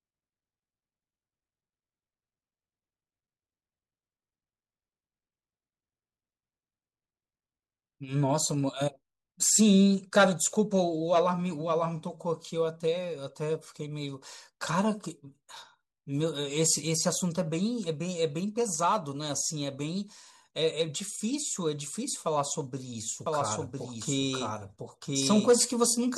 Nossa, mo- Sim, cara, desculpa, o alarme, o alarme tocou aqui, eu até, eu até fiquei meio, cara, que- meu, esse, esse assunto é bem, é bem, é bem pesado, né? Assim, é bem, é, é difícil, é difícil falar sobre isso, cara, porque são coisas que você nunca